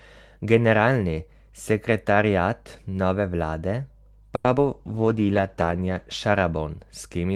Generalni sekretariat nove vlade pa bo vodila Tanja Šarabon s